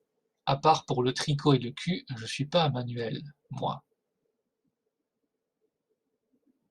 À part pour le tricot et le cul, j’suis pas un manuel, moi.